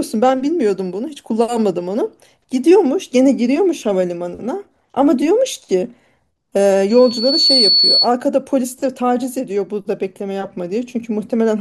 musun? Ben bilmiyordum bunu. Hiç kullanmadım onu. Gidiyormuş, gene giriyormuş havalimanına. Ama diyormuş ki e, yolculara şey yapıyor. Arkada polisler taciz ediyor burada bekleme yapma diye. Çünkü muhtemelen